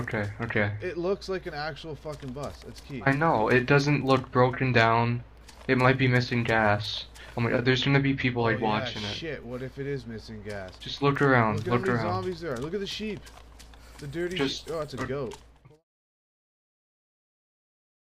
okay, okay. It looks like an actual fucking bus. It's key. I know. It doesn't look broken down. It might be missing gas. Oh my god, there's gonna be people like oh, yeah, watching shit. it. Shit, what if it is missing gas? Just look around. Look, look around. zombies there. Look at the sheep. The dirty. Just, oh, it's a goat. Hold on, I'm gonna go hide by the goat. Wait,